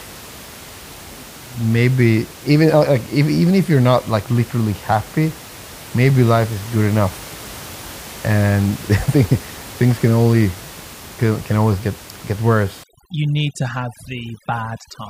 maybe even uh, like if, even if you're not like literally happy, maybe life is good enough, and. things can only can, can always get get worse. You need to have the bad